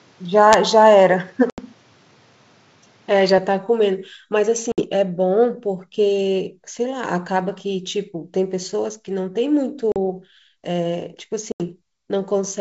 já, já era. É, já tá comendo. Mas assim, é bom porque, sei lá, acaba que, tipo, tem pessoas que não tem muito, é, tipo assim, não